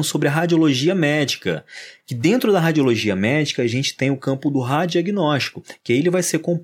sobre a radiologia médica, que dentro da radiologia médica a gente tem o campo do radiagnóstico, que ele vai ser